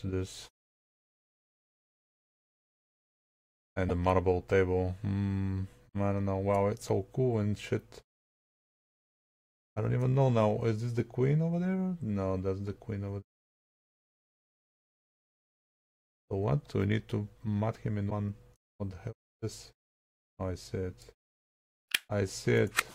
to this. And the marble table. Hmm, I don't know. Wow, it's so cool and shit. I don't even know now. Is this the queen over there? No, that's the queen over so what? Do we need to mud him in one? What the hell is this? Oh, I see it. I see it.